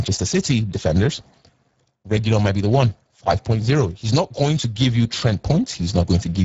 Manchester City defenders, Reguilon might be the one. 5.0. He's not going to give you Trent points. He's not going to give